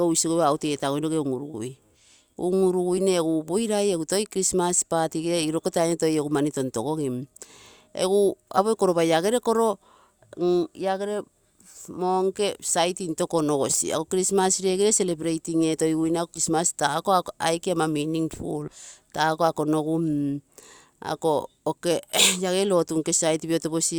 isigouge out etaguinoge unuruguine, egu ama upuirai egu iko tainoro toi egu mani tontogogin. Egu apo ako lopa lagere koro, lagere moo nke side sinto onogosi, ako chrismas rege celebrating etogiguine ako chrismas taako aike ama meaningful taako ako nogu mm lagere lotu nke sute piotoposinai